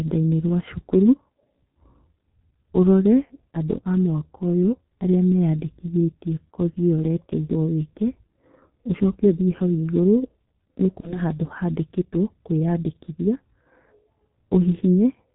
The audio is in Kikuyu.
rũrendainĩ rwa cukuru, ũrore andũ a mwaka ũyũ arĩa meyandĩkithĩtie kothi ĩyo wĩtĩirwo wĩke, ũcoke ũthiĩ hau igũrũ nĩ ũkuona handũ handĩkĩtwo kwĩyandĩkithia, ũhihinye,